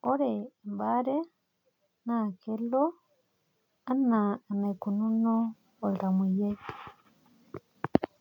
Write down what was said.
ore ebaare naa kelo anaa enaikununo oltamoyiai.